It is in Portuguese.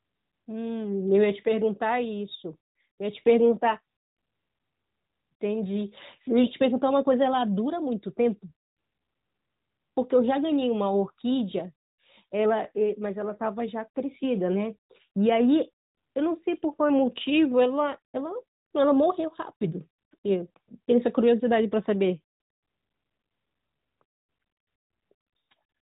Hum, eu ia te perguntar isso. Eu ia te perguntar, entendi. Se eu ia te perguntar uma coisa, ela dura muito tempo? Porque eu já ganhei uma orquídea, ela, eh, mas ela estava já crescida, né? E aí, eu não sei por qual motivo, ela, ela, ela morreu rápido. Eu tenho essa curiosidade para saber.